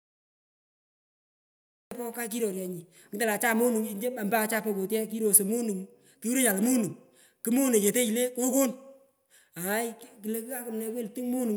topoy sang kiroryenyi ngutonyi lo acha monungu ompo acha pokot ye kirosoi monung kurecha lo monung kumonechetechu le kokon aay klochi kwa kumne melo tung monung